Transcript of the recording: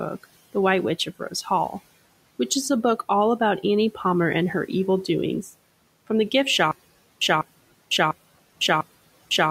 book, The White Witch of Rose Hall, which is a book all about Annie Palmer and her evil doings, from the gift shop